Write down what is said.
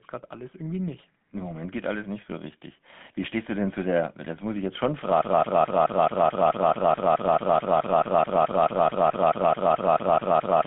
gerade alles irgendwie nicht. Im Moment geht alles nicht so richtig. Wie stehst du denn zu der, das muss ich jetzt schon fragen, in